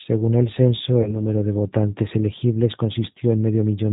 Según el censo, número de votantes elegibles consistió en medio millón